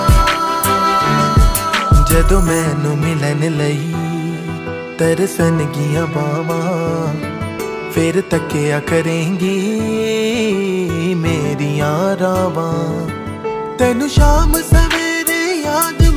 ਜਦੋਂ ਮੈਨੂੰ ਮਿਲਣ ਲਈ ਤਰਸਨ ਗਿਆ ਬਾਵਾ ਫੇਰ ਤੱਕਿਆ ਕਰੇਂਗੀ ਮੇਰੀਆਂ ਰਾਵਾਂ ਤੈਨੂੰ ਸ਼ਾਮ ਸਵੇਰੇ ਯਾਦ